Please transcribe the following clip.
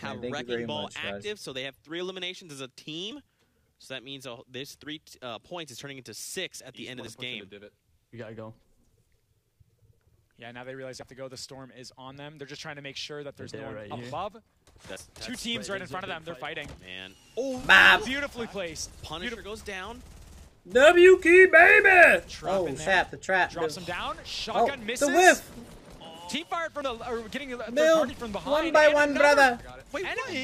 Have Thank wrecking you very ball much, guys. active, so they have three eliminations as a team. So that means uh, this three uh, points is turning into six at the East end of this game. You gotta go. Yeah, now they realize they have to go. The storm is on them. They're just trying to make sure that there's no one right above. That's, that's, two teams right in front of them. They're fighting. Man. Oh, Map. beautifully placed. Punisher Beautiful. goes down. W key baby. Trap oh, snap the trap. Drops him down. Oh, Shotgun oh, misses. The whiff. Team fired from the or getting the party from behind. One by and one, another. brother. Wait, Enemy.